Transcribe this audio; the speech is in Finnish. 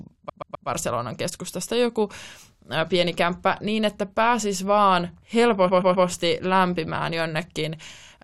Barcelonan keskustasta joku pieni kämppä, niin että pääsis vaan helposti lämpimään jonnekin äh,